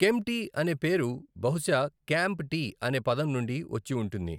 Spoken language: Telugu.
కెంప్టీ అనే పేరు బహుశా 'క్యాంప్ టీ' అనే పదం నుండి వచ్చి ఉంటుంది.